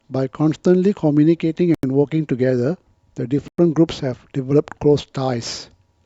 by constantly communicating and working together the different groups have developed close ties